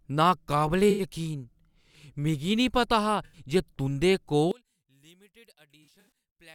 नाकाबले यकीन ! मिगी निं पता हा जे तुंʼदे कोल लिमिटेड एडिशन